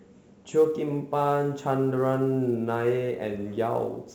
Cheo Kim Ban Chandran Nair and Yao